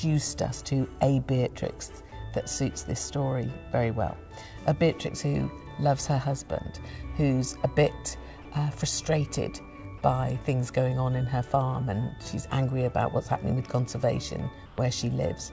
us to a Beatrix that suits this story very well. A Beatrix who loves her husband, who's a bit uh, frustrated by things going on in her farm and she's angry about what's happening with conservation where she lives,